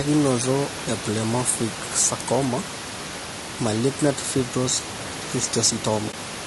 empashakinoto, pleomorphic sarcoma/malignant fibrous histiocytoma.